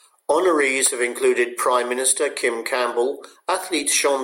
Honorees have included Prime Minister Kim Campbell, athlete